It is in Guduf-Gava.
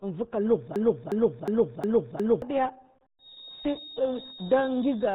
nvuk lugvana gabbaɗaya se da ngiga